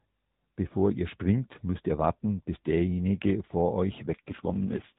Bevor ihr springt, müsst ihr warten, bis derjenige vor euch weggeschwommen ist.